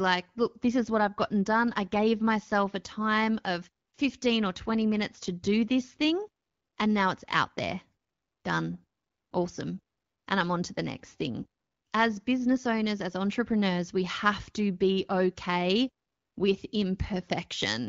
like, look, this is what I've gotten done. I gave myself a time of 15 or 20 minutes to do this thing, and now it's out there. Done. Awesome. And I'm on to the next thing as business owners, as entrepreneurs, we have to be okay with imperfection